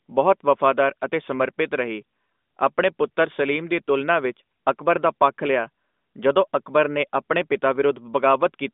ਬਹੁਤ ਵਫ਼ਾਦਾਰ ਅਤੇ ਸਮਰਪਿਤ ਰਹੀ, ਆਪਣੇ ਪੁੱਤਰ ਸਲੀਮ ਦੀ ਤੁਲਨਾ ਵਿੱਚ ਅਕਬਰ ਦਾ ਪੱਖ ਲਿਆ, ਜਦੋਂ ਅਕਬਰ ਨੇ ਆਪਣੇ ਪਿਤਾ ਵਿਰੁੱਧ ਬਗਾਵਤ ਕੀਤੀ